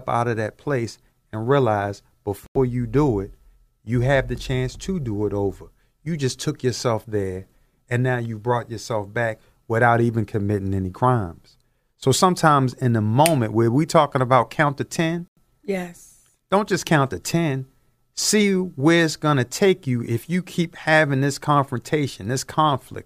out of that place and realize before you do it, you have the chance to do it over. You just took yourself there, and now you brought yourself back without even committing any crimes. So sometimes in the moment where we're talking about count to 10, Yes. Don't just count to 10. See where it's going to take you if you keep having this confrontation, this conflict,